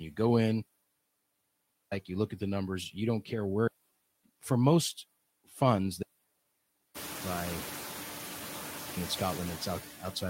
You go in, like, you look at the numbers, you don't care where for most funds, they disqualify in Scotland and it's out, outside